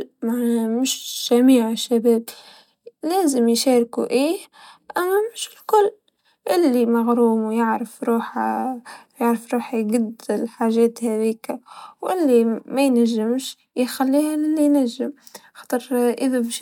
مش جميع الشباب، لازم يشاركو إيه أما مش الكل، إلي مغروم و عارف روحه، يعرف روحه يقد للحاجات هذيكا، و لمينجمش يخليها لينجم خاطر إذا باش